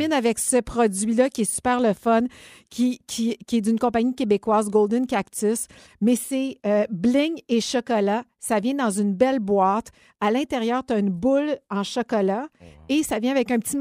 avec ce produit-là qui est super le fun, qui, qui, est d'une compagnie québécoise, Golden Cactus. Mais c'est euh, bling et chocolat. Ça vient dans une belle boîte. À l'intérieur, tu as une boule en chocolat. Oh, et ça vient avec un petit